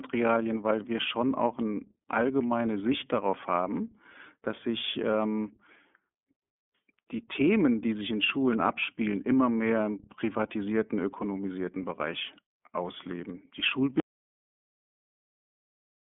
Schulmaterialien, weil wir schon auch eine allgemeine Sicht darauf haben, dass sich ähm, die Themen, die sich in Schulen abspielen, immer mehr im privatisierten, ökonomisierten Bereich ausleben. Die Schulbücher, die